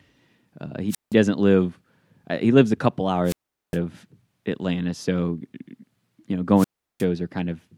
Uh, he doesn't live. Uh, he lives a couple hours of Atlanta, so you know going shows are kind of